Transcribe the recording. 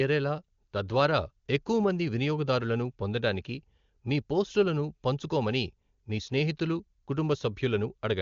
చేరేలా, తద్వారా ఎక్కువమంది వినియోగదారులను పొందడానికి మీ పోస్టులను పంచుకోమని మీ స్నేహితులు, కుటుంబ సభ్యులను అడగండి.